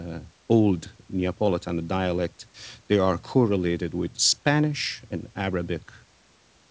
a old neapolitan dialect they are correlated with spanish and arabic